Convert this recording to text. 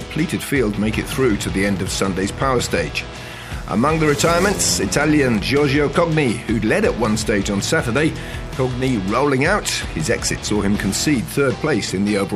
depleted field make it through to the end of Sunday's power stage. Among the retirements, Italian Giorgio Cogni, who'd led at one stage on Saturday. Cogni rolling out, his exit saw him concede third place in the overall